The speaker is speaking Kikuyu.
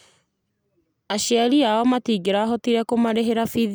Aciari aao matingĩrahotire kũmarĩhĩra biithi